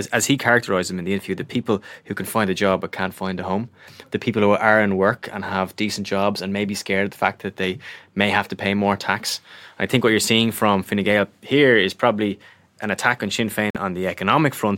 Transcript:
as he characterized them in the interview, the people who can find a job but can't find a home, the people who are in work and have decent jobs and maybe scared of the fact that they may have to pay more tax. I think what you're seeing from Fine Gael here is probably an attack on Sinn Féin on the economic front